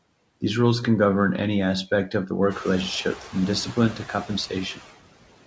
These rules can govern any aspect of the work relationship from discipline to compensation.